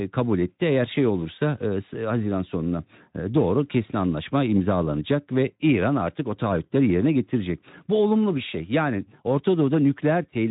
kabul etti. Eğer şey olursa e, Haziran sonuna e, doğru kesin anlaşma imzalanacak ve İran artık o taahhütleri yerine getirecek. Bu olumlu bir şey. Yani Orta Doğu'da nükleer tehlikenin